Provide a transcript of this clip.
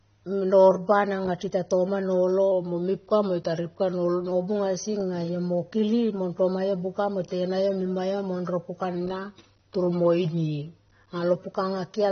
non ban anga tita toma nolo mo mepka mo yo ta repka nobung asi nga yo mo kili mon toma yo buka mon tena yo mo mima yo mon no pukana taro mo inie anga lo puka nga kiel